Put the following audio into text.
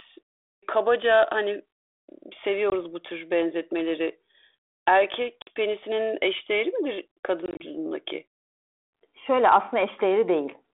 kabaca hani seviyoruz bu tür benzetmeleri. Erkek penisinin eşdeğeri midir kadın vücudundaki? Şöyle aslında eşdeğeri değil.